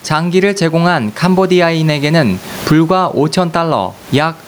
장기를 제공한 캄보디아인에게는 불과 5천 달러, 약